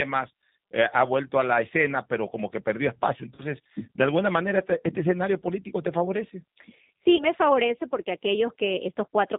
eh, ha vuelto a la escena, pero como que perdió espacio. Entonces, mm. de alguna manera, este, este, escenario político te favorece. Sí, me favorece porque aquellos que, estos cuatro